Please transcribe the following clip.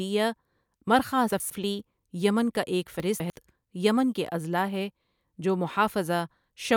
مديرية مرخة السفلى یمن کا ایک فہرست یمن کے اضلاع ہے جو محافظہ